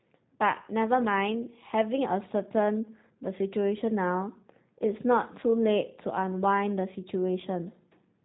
but never mind having ascertain the situation now it's not too late to unwind the situation